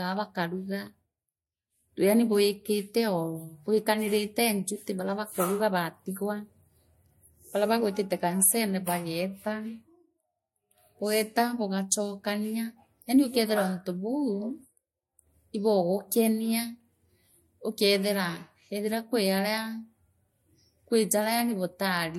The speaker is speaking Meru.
bakaruga yaani bwikite oo bwikanirite duty baria bakuruga baatigwa baria baagwitite kanisoro baageeta bweeta bugachochania eeni ukethira untu buu ibuugukeria ukethika eethira kwi aria kwi jaria butaria